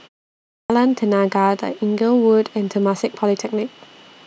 Jalan Tenaga The Inglewood and Temasek Polytechnic